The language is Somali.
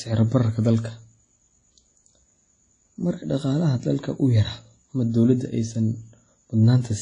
sicir bararka dalka. Marka dhaqaalaha dalka uu yaraado ama dowladda aysan mudnaanta